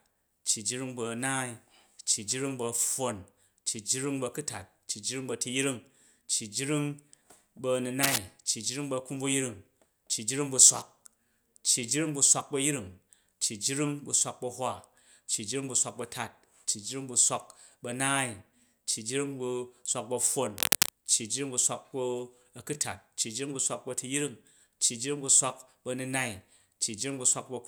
cci jring bu̱ a̱naai, cci jring bu̱ a̱pffon, cci jring bu̱ a̱kutat, cci jring bu̱ a̱tuyring, cci jring bu̱ a̱nunai, cci jring bu̱ a̱kumbvuyring, cci jring bu̱ swak, cci jring bu̱ swak bu̱ a̱hwa, cci jring bu̱ swok bu̱ a̱tat, cci jring bu̱ swak bu̱ a̱naai, cci jring bu̱ swak bu̱ a̱pffon, cci jring bu̱ swak bu̱ a̱kutat cci jring bu̱ swak bu̱ a̱tuyring cci jring bu̱ swak bu̱ a̱nunai, cci jring bu̱ swak bu̱u